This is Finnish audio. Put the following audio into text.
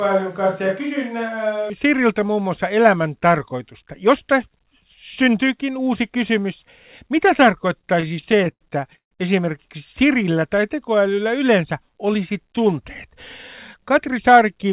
kanssa ja kysyn äh, Siriltä muun muassa elämän tarkoitusta. Josta syntyykin uusi kysymys. Mitä tarkoittaisi se, että esimerkiksi Sirillä tai tekoälyllä yleensä olisi tunteet? Katri Saarikivi